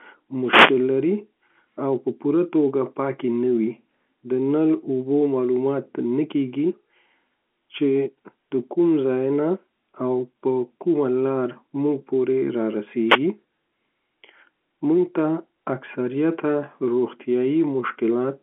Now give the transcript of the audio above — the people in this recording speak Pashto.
مشکل لری او په پوره توګه پاکی نه وی، د نل د اوبو معلومات نه کیږی چی د کوم ځای نه او په کومه لاره تر مونږ پوری رارسیږی. مونږ ته اکثریته روغتیایی مشکلات